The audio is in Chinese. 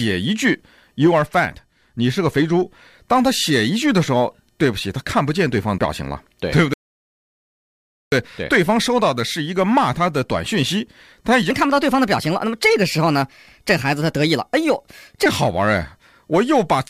写一句 “You are fat”，你是个肥猪。当他写一句的时候，对不起，他看不见对方表情了。对对不对？对方收到的是一个骂他的短讯息，他已经看不到对方的表情了。那么这个时候呢，这孩子他得意了，哎呦，这好玩哎！我又把